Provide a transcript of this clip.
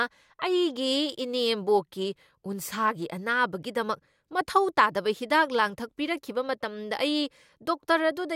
ꯑꯩꯒꯤ ꯏꯅꯦꯝꯕꯣꯛꯀꯤ ꯎꯟꯁꯥꯒꯤ ꯑꯅꯥꯕꯒꯤꯗꯃꯛ ꯃꯊꯧ ꯇꯥꯗꯕ ꯍꯤꯗꯥꯛ ꯂꯥꯡꯊꯛ ꯄꯤꯔꯛꯈꯤꯕ ꯃꯇꯝꯗ ꯑꯩ ꯗꯣꯛꯇꯔ ꯑꯗꯨꯗ